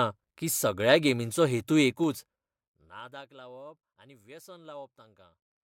की सगळ्या गेमींचो हेतू एकूच. नादाक लावप आनी वेसन लावप तांकां.